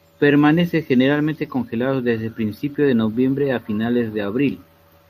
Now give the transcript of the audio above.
Permanece generalmente congelado desde principios de noviembre a finales de abril.